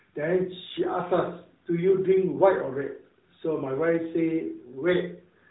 then she ask us do you drink white or red so my wife say red